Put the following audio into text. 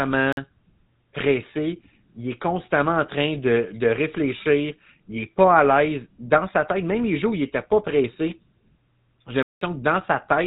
pressé, il est constamment en train de, de réfléchir, il n'est pas à l'aise dans sa tête. Même les jours où il n'était pas pressé, j'ai l'impression que dans sa tête,